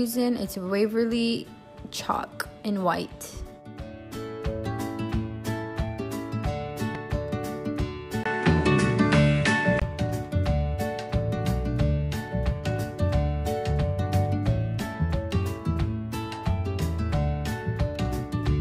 using it's Waverly chalk in white